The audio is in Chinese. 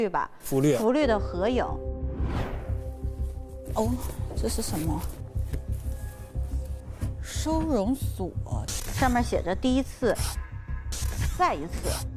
吧，福绿福绿的合影。哦，这是什么？收容所上面写着第一次，再一次，